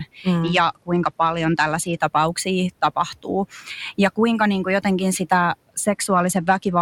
mm. ja kuinka paljon tällaisia tapauksia tapahtuu. Ja kuinka niin kuin jotenkin sitä seksuaalisen väkivallan